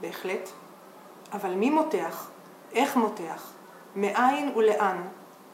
בהחלט. אבל מי מותח? איך מותח? מאין ולאן?